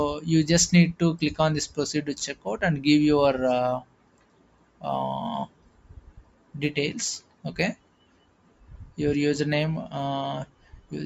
you just need to click on this proceed to checkout and give your uh, uh, details okay your username uh,